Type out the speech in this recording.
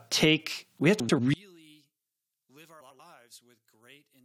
take, we have to really live our lives with great